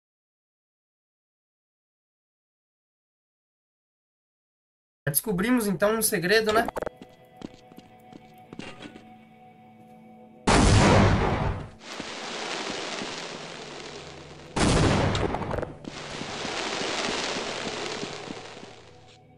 descobrimos, então, um segredo, né?